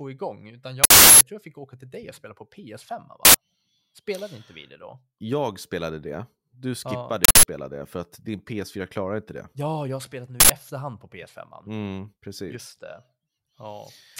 få igång. Utan jag, fick, jag tror jag fick åka till dig och spela på PS5, va? Spelade inte vi det då? Jag spelade det. Du skippade ju ja. att spela det för att din PS4 klarar inte det. Ja, jag har spelat nu i efterhand på PS5. Mm, precis. Just det. Ja,